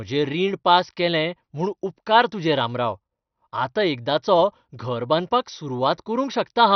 म्हजें रीण पास केलें म्हूण उपकार तुजे, रामराव. आतां एकदाचो घर बांदपाक सुरवात करूंक शकतां